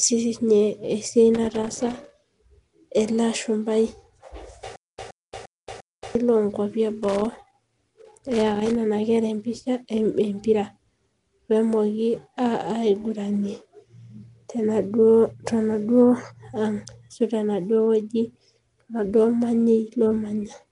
ena nataasa eletungani le boo eyaka nona kera empira pemoki aigiranie tenaduo manyi lomanya.